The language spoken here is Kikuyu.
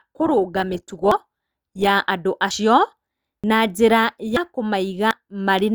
kũrũnga mĩtugo ya andũ acio, na njĩra ya kũmaiga marĩ